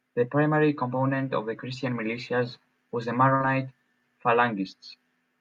The primary component of the Christian militias was the Maronite Phalangists.